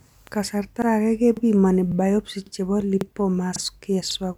Kasarta age kepimoni biopsy chepo lipomas kswa